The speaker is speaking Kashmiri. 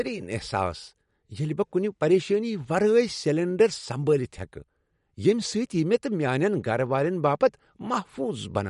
بہترین احساس ییٚلہ بہٕ كٗنہِ پریشٲنی ورٲے سلنڈرسنبٲلِتھ ہیكہٕ ، ییٚمہ سۭتۍ یہِ مے٘ تہٕ میانین گر والین باپت محفوظ